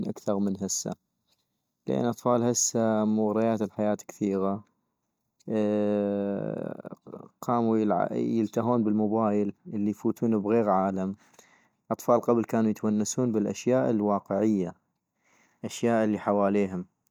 اكثغ من هسه، لان اطفال هسه مغريات الحياة كثيغة ،قامو يلع- يلتهون بالموبايل ، يفوتون بغيغ عالم - اطفال قبل كانو يتونسون بالاشباء الواقعية ، الاشياء الي حواليهم